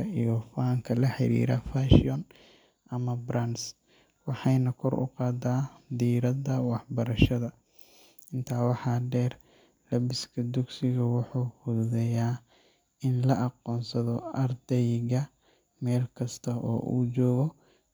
iyo faanka la xiriira fashion ama brands, waxayna kor u qaadaa diiradda waxbarashada. Intaa waxaa dheer, labbiska dugsiga wuxuu fududeeyaa in la aqoonsado ardayga meel kasta oo uu joogo,